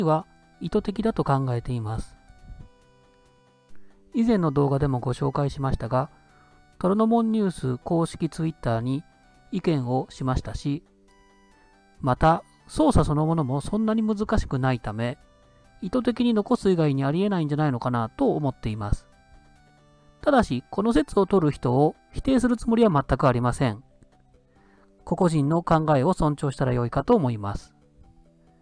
は意図的だと考えています。以前の動画でもご紹介しましたが、トロノモンニュース公式 twitter に意見をしましたし、また、操作そのものもそんなに難しくないため、意図的に残す以外にありえないんじゃないのかなと思っています。ただし、この説を取る人を否定するつもりは全くありません。個々人の考えを尊重したら良いかと思います。